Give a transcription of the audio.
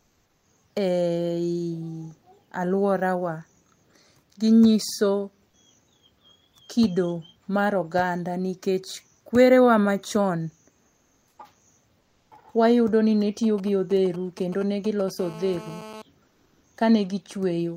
e i alworawa, ginyiso kido mar oganda nikech kwerewa machon wayudo ni netiyo gi odheru kendo ne giloso odheru kane gichweyo